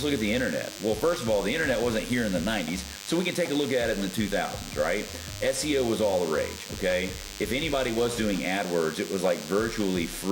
look at the internet. Well, first of all, the internet wasn't here in the 90s, so we can take a look at it in the 2000s, right? SEO was all the rage, okay? If anybody was doing AdWords, it was like virtually